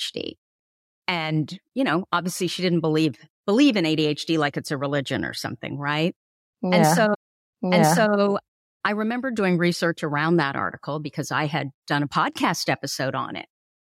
And, you know, obviously she didn't believe, believe in ADHD like it's a religion or something, right? Yeah. And so I remember doing research around that article because I had done a podcast episode on it.